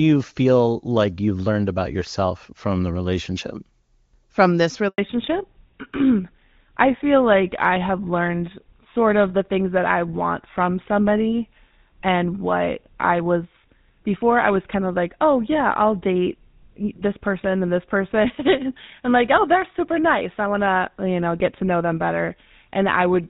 you feel like you've learned about yourself from the relationship? From this relationship? I feel like I have learned sort of the things that I want from somebody and what I was before I was kind of like, oh, yeah, I'll date this person and this person. I'm like, oh, they're super nice. I want to, you know, get to know them better. And I would